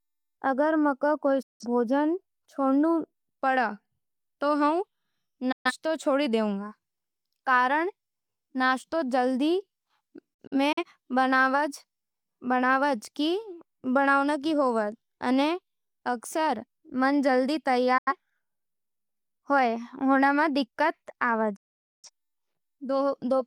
अगर मने कुणसी भोजन छूटणो पड़सी, तो म्यूँ नाश्तो चोदि द्यु। कारण, नाश्तो जल्दी में बनावण रो होवे अने अक्सर मन जल्दी तैयार होण में दिक्कत आवे है।